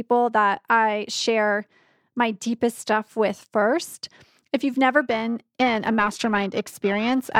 people that I share my deepest stuff with first. If you've never been in a mastermind experience,